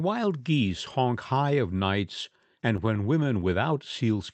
wild geese honk high of nights, and when women without sealskin